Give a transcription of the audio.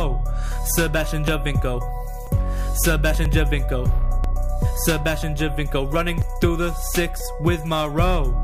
Sebastian Giovinco. Sebastian Giovinco. Sebastian Giovinco running through the six with Maro.